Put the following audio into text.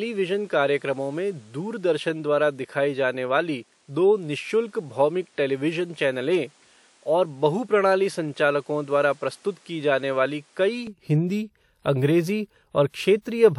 television कार्यक्रमों में दूरदर्शन द्वारा दिखाई जाने वाली दो निःशुल्क भौमिक टेलीविज़न चैनलें और बहु प्रणाली संचालकों द्वारा प्रस्तुत की जाने वाली कई हिंदी, अंग्रेजी और क्षेत्रीय